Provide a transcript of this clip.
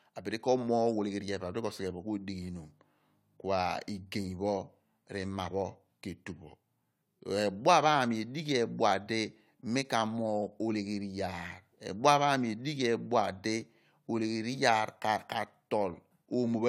abidi k/omoogh olegheri ujaar pho opo abidi ro wa bo ku igey pho r'ima pho k'etu bo. edua pho ami dighi edua di mi ka moogh olegheri iyaar. edua pho ami edighi iyaar di olegheri iyaar ka tol oomo